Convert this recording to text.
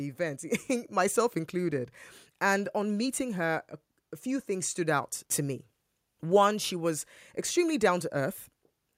event, myself included. And on meeting her, a few things stood out to me. One, she was extremely down to earth.